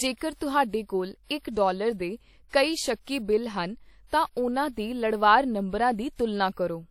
ਜੇਕਰ ਤੁਹਾਡੇ ਕੋਲ ਇੱਕ ਡਾਲਰ ਦੇ ਕਈ ਸ਼ੱਕੀ ਬਿੱਲ ਹਨ, ਤਾਂ ਉਹਨਾਂ ਦੇ ਲੜਵਾਰ ਨੰਬਰਾਂ ਦੀ ਤੁਲਨਾ ਕਰੋ।